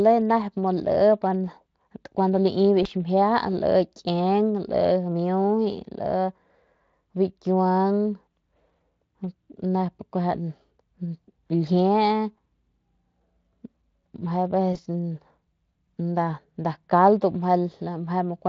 ne gatjaut meje veces nda caldo meje